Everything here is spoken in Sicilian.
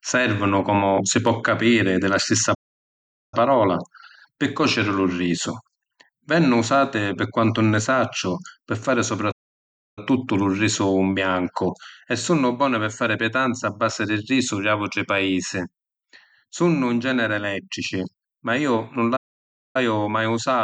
servinu, comu si po’ capiri di la stissa palora, pi còciri lu risu. Vennu usati, pi quantu nni sacciu, pi fari supratuttu lu risu ‘n biancu e sunnu boni pi fari pitanzi a basi di risu di autri paisi. Sunnu ‘n generi elettrici, ma iu nun l’haiu mai usatu